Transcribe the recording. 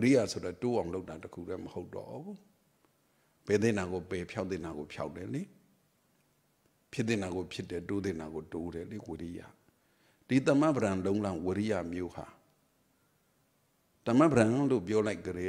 ရိယဆိုတာတိုးအောင်လုပ်တာတခုတည်းမဟုတ်တော့ဘူးပယ်တဲ့နာကိုပယ်ဖြောက်တဲ့နာကိုဖြောက်တယ်လေဖြစ်တဲ့နာကိုဖြစ်တယ်တိုးတဲ့နာကိုတိုးတယ်လေဝိရိယဒီတမဗရံလုံးလံဝိရိယမျိုးဟာတမဗရံလို့ပြောလိုက်ကြတဲ့